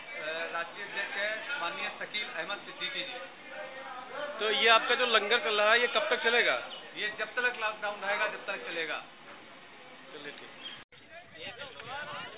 राष्ट्रीय अध्यक्ष है माननीय शकील अहमद सिद्दीकी जी तो ये आपका जो लंगर चल रहा है ये कब तक चलेगा ये जब तक लॉकडाउन रहेगा जब तक चलेगा चलिए ठीक